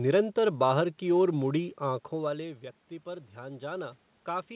निरंतर बाहर की ओर मुड़ी आँखों वाले व्यक्ति पर ध्यान जाना काफ़ी